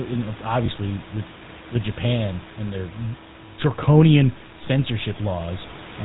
it, and obviously, with, with Japan and their draconian censorship laws,